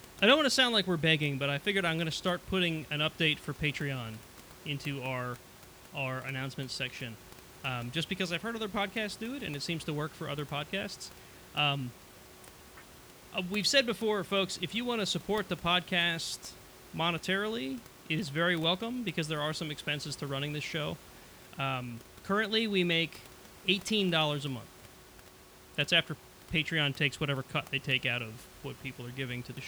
I don't want to sound like we're begging, but I figured I'm going to start putting an update for Patreon into our our announcement section, um, just because I've heard other podcasts do it and it seems to work for other podcasts. Um, uh, we've said before, folks, if you want to support the podcast monetarily, it is very welcome because there are some expenses to running this show. Um, currently, we make eighteen dollars a month. That's after Patreon takes whatever cut they take out of what people are giving to the